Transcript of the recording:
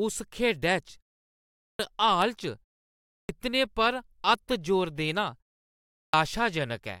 उस खेढै च हाल च जित्तने पर अत्त जोर देना निराशाजनक ऐ।